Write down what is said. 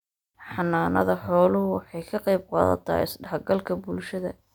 Xanaanada xooluhu waxay ka qayb qaadataa isdhexgalka bulshada.